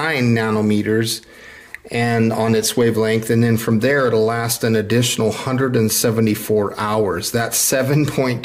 nanometers and on its wavelength and then from there it'll last an additional 174 hours. That's 7.25